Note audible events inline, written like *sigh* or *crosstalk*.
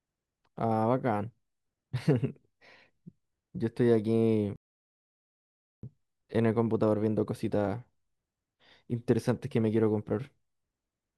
Ah, bacán. *laughs* Yo estoy aquí en el computador viendo cositas interesantes que me quiero comprar.